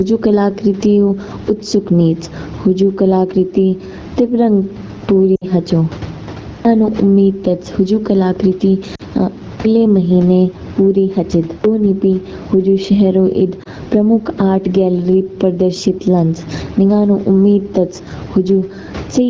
हुजु कलाकृति ऊ उत्सुक नीच, हुजु कलाकृति तेब्रंग पूरी हाचो। निंगा नु उम्मीद तच हुजु कलाकृति अगले महीने पूरी हचिद। दो निपी हुजु शहर ऊ ईद प्रमुख आर्ट गेलारी ऊ प्रदर्शित लांच। निंगा नु उम्मीद तच हुजु